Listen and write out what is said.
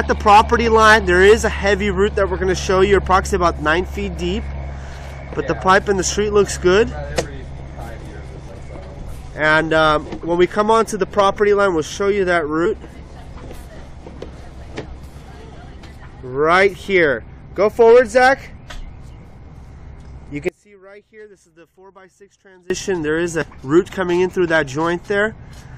the property line, there is a heavy root that we're going to show you, approximately about nine feet deep. But the pipe in the street looks good. And um, when we come onto the property line, we'll show you that root. Right here. Go forward, Zach. You can transition. There is a root coming in through that joint there.